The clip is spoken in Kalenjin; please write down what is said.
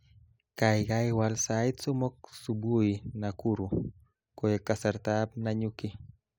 Kaikai wal sait somok subui Nakuru koek kasartaab Nyanuki